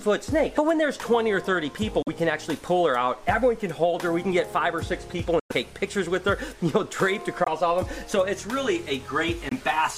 foot snake. But when there's 20 or 30 people, we can actually pull her out. Everyone can hold her, we can get five or six people take pictures with her, you know, draped across all of them. So it's really a great ambassador